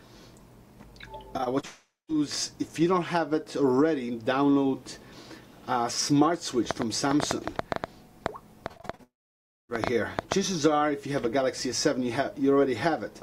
uh, what is, if you don't have it already, download uh, Smart Switch from Samsung right here chances are if you have a Galaxy S7 you have you already have it